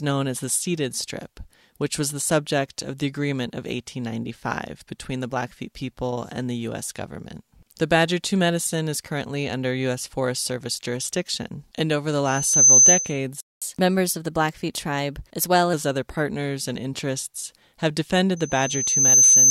known as the Ceded Strip, which was the subject of the agreement of 1895 between the Blackfeet people and the U.S. government. The Badger 2 medicine is currently under U.S. Forest Service jurisdiction, and over the last several decades, members of the Blackfeet tribe, as well as other partners and interests, have defended the Badger 2 medicine